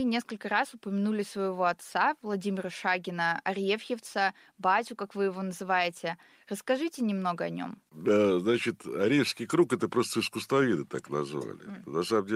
несколько раз упомянули своего отца, Владимира Шагина, Арефьевца, батю, как вы его называете. Расскажите немного о нем. Да, значит, Арефский круг это просто искусствоведы так назвали. Mm. На самом